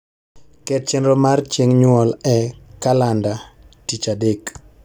ket chenro mar chieng nyuol e kalanda tich adek